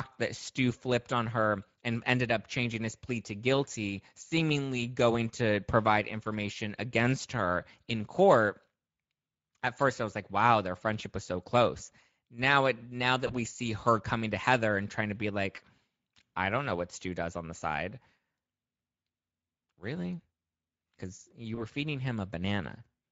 that Stu flipped on her and ended up changing his plea to guilty, seemingly going to provide information against her in court. At first, I was like, wow, their friendship was so close. Now, it, now that we see her coming to Heather and trying to be like, I don't know what Stu does on the side. Really? Because you feeding him a banana